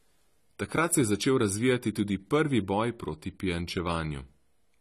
Takrat se je začel razvijati tudi prvi boj proti pijančevanju.